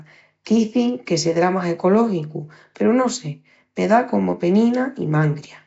qu'izin que sedrá más ecológicu peru, no sé... me da comu penina i mangria.